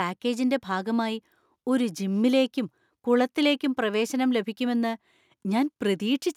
പാക്കേജിന്‍റെ ഭാഗമായി ഒരു ജിമ്മിലേക്കും കുളത്തിലേക്കും പ്രവേശനം ലഭിക്കുമെന്ന് ഞാൻ പ്രതീക്ഷിച്ചിരുന്നില്ല.